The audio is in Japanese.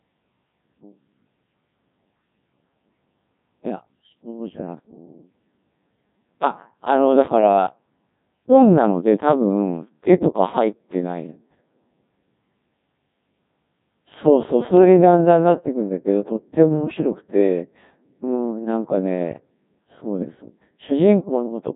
いや、そうじゃなくても。あ、あの、だから、本なので多分、絵とか入ってないやつ。そうそう、それにだんだんなってくんだけど、とっても面白くて、うん、なんかね、そうです。主人公の男